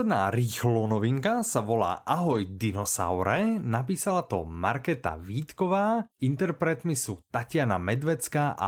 rýchlo novinka sa volá Ahoj dinosaure, napísala to Marketa Vítková, interpretmi sú Tatiana Medvecká